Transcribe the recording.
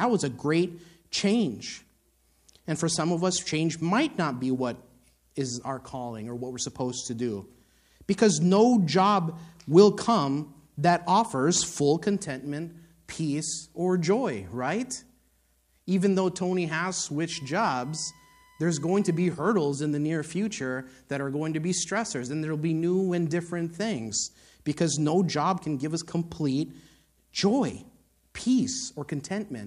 was a great change. And for some of us, change might not be what is our calling or what we're supposed to do. Because no job will come that offers full contentment, peace, or joy, right? Even though Tony has switched jobs, there's going to be hurdles in the near future that are going to be stressors, and there'll be new and different things because no job can give us complete joy, peace, or contentment.